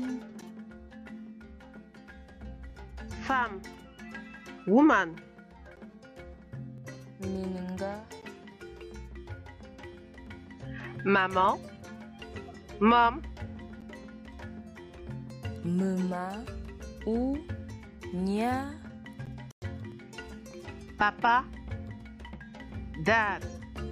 femme, woman. Ninga. Maman, mom. maman ou nia, Papa, dad.